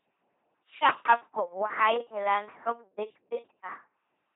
Shacabku waxay helaan xog degdeg ah.